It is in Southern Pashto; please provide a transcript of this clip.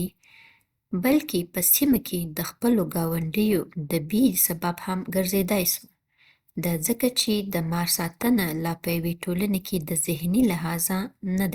بلکې په سیمه کې د خپلو ګاونډیو د بیرې سبب هم ګرځیدی سو، دا ځکه چې د مار ساتنه لا په یوې ټولنې کې د ذهني لحاظه ندی